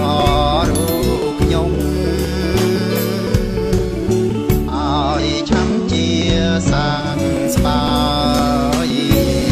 dançar